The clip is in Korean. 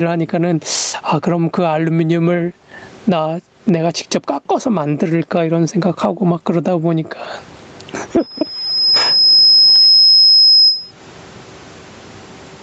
하니까는 아, 그럼 그 알루미늄을 나 내가 직접 깎아서 만들까 이런 생각하고 막 그러다 보니까